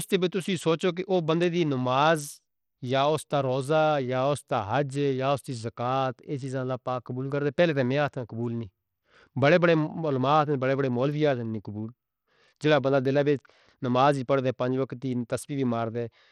اس دے بیچ سوچو کہ اوہ بندے دی نماز یا اس دا روزہ یا اس دا حج یا اس دی زکاة۔ اسیز اللہ پاک قبول کرتے ہیں۔ پہلے تو میہہ تاں قبول نہیں۔ بڑے بڑے علماء ہیں۔ بڑے بڑے مولوی ہیں۔ جنہیں قبول۔ جلا بندہ دلہوئے نماز ہی پڑھ دے۔ پانچ وقت ہی۔ تسبیح بھی مار دے۔